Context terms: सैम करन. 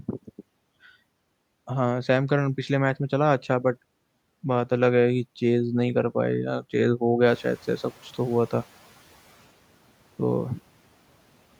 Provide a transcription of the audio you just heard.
हाँ सैम करन पिछले मैच में चला अच्छा बट बात अलग है कि चेज नहीं कर पाए या चेज हो गया शायद से ऐसा कुछ तो हुआ था तो